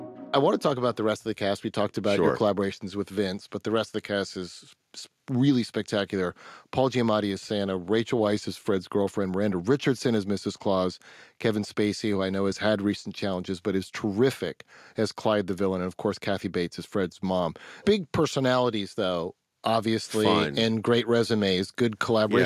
I want to talk about the rest of the cast. We talked about sure. your collaborations with Vince, but the rest of the cast is really spectacular. Paul Giamatti is Santa, Rachel Weisz is Fred's girlfriend, Miranda Richardson is Mrs. Claus, Kevin Spacey, who I know has had recent challenges but is terrific as Clyde the villain, and of course Kathy Bates is Fred's mom. Big personalities though. Obviously, Fun. and great resumes, good collaboration.